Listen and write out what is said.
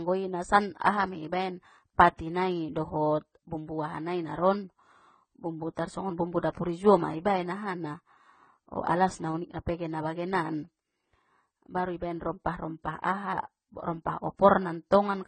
anggo i na san aha mei ibaen pati nai dohot bumbu aha nai naron bumbu tar songon bumbu dapuri juo ma ibaen aha na o alasna unikna pegena bagenan baru baen rompah-rompah aha rompah oporna tongan